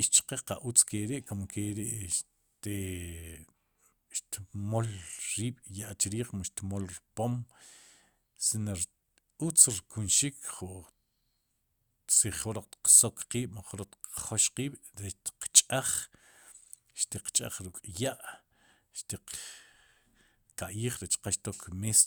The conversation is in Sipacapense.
chqe qa utz ke ri' kum keri te xtmool riib'ya'chriij mu xtmol rpom sin utz rkunxik si jroq tiq sok qiib'mu jroq tiq joox qiib' rech tiq ch'aaj xtiq ch'aaj ruk'ya' xtiq ka'yij rech qa xtok mees